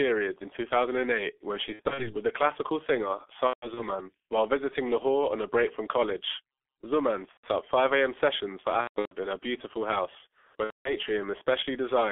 period in 2008 when she studied with the classical singer Sara Zuman while visiting Lahore on a break from college. Zuman set up 5am sessions for Aftab in her beautiful house, where atrium is specially designed